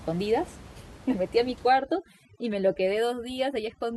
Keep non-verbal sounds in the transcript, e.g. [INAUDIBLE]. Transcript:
escondidas. [LAUGHS] me metí a mi cuarto y me lo quedé dos días ahí escondido